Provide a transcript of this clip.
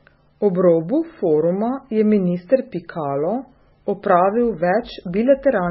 Ob robu foruma je minister Pikalo opravil več bilateralnih